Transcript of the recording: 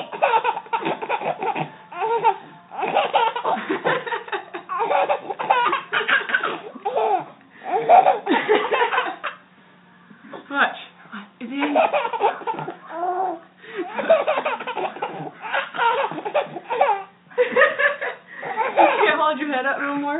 Watch. Is he? head up no more?